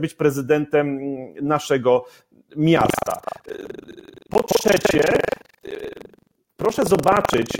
być prezydentem naszego miasta. Po trzecie, proszę zobaczyć,